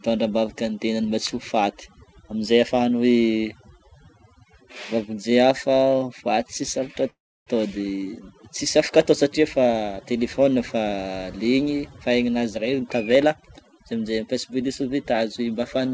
mitondra ambavaka ny tegnany mba tsy ho faty amin'izay afahany hoe mba vonjeo aho fa hofaty tsisy zavatra atao, de tsisy afaka atao satria efa telefaonina efa legny, efa aigninazy rery ny tavela zegny amin'izay mampiasa bouillé de sauvetage mba afahany